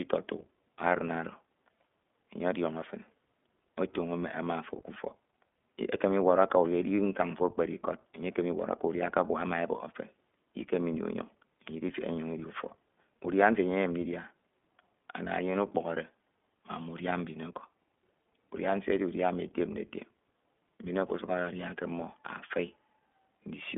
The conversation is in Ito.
itọtuk adin oro, enye ọdiọñọ fin otoño emehe ma ofo k’ufọk, ekeme iwọrọ aka udia, idi nkañ mfo ekpere ikọd, enye ekeme iwọrọ aka udia akabuaha ma ebọk efen ikem ini unyoñ idifiak inyoñ idi ufọk udia nsie enye enyemde ndidia ana enyene ukpukhọde ma eke mbin oke mbin oko ọsuk adadia eke mbin oke mbin oko ọsuk adadia eke mmo afai ndisi